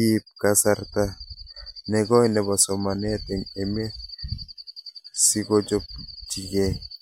Kiip kasarta ne koi nepo somanet eng' emet sikochopchikei